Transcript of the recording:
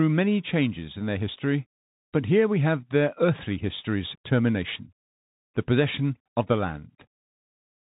many changes in their history, but here we have their earthly history's termination the possession of the land.